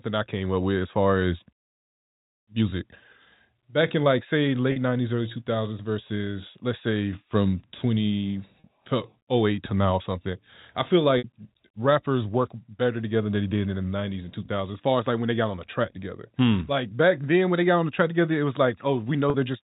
something I came up with as far as music. Back in like say late 90s, early 2000s versus let's say from twenty oh eight to to now or something. I feel like rappers work better together than they did in the 90s and 2000s, as far as like when they got on the track together. Hmm. Like back then, when they got on the track together, it was like, oh, we know they're just